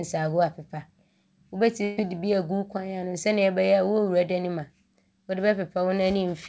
nsaago apepa. Wobɛtim so de bi aagu wo kwan ano sɛdeɛ ɛbɛyɛ a wɔɔwura dan mu a wode bɛpepa wo nanem fii